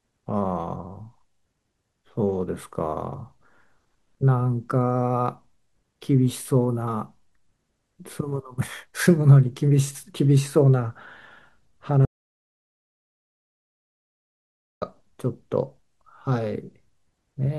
ああ、そうですか。なんか厳しそうな住むの、住むのに厳し、厳しそうな話かちょっと、はい、